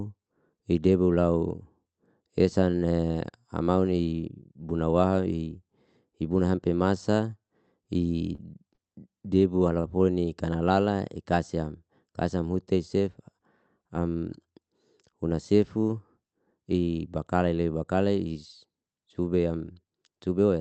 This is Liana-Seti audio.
idebu lau esan amauni bunawaha ibuna sampe masa debu wala folni kanal lala ikasyam, kasyam huta sef, am huna sefu, ibakalai lai sube am, sube wam